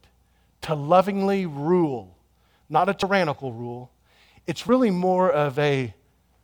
to lovingly rule, not a tyrannical rule. It's really more of a